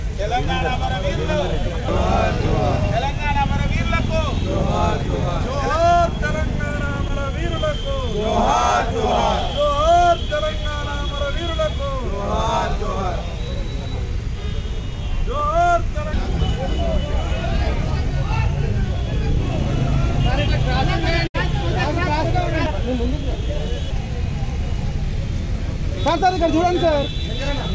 तेलंगाना अमर वीर हाँ सर इधर जुड़न सर